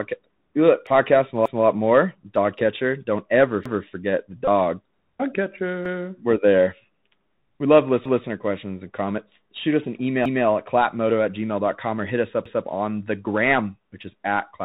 Podcast, podcasts, and a lot more. Dog catcher. Don't ever forget the dog. Dog catcher. We're there. We love listener questions and comments. Shoot us an email at clapmoto at gmail.com or hit us up on the gram, which is at